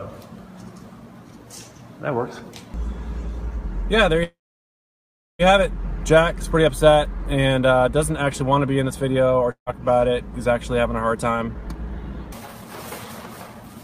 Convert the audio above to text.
That works. Yeah, there you have it. Jack is pretty upset and uh, doesn't actually want to be in this video or about it. He's actually having a hard time.